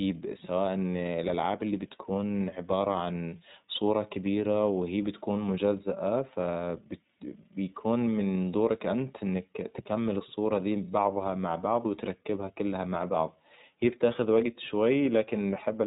سواء الألعاب اللي بتكون عبارة عن صورة كبيرة وهي بتكون مجزئة فبيكون من دورك إنت إنك تكمل الصورة دي بعضها مع بعض وتركبها كلها مع بعض. هي بتاخذ وقت شوي لكن بحب